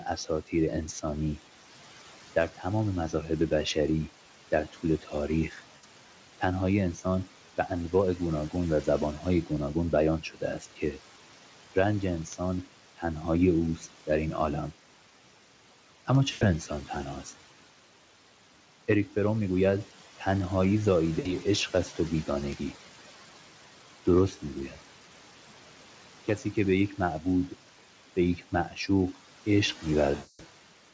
اساطیر انسانی در تمام مذاهب بشری در طول تاریخ تنهایی انسان به انواع گوناگون و زبانهای گوناگون بیان شده است که رنج انسان تنهایی اوست در این عالم اما چرا انسان تنهاست اریک فروم میگوید تنهایی زاییده عشق است و بیگانگی درست میگوید کسی که به یک معبود به یک معشوق عشق میورزد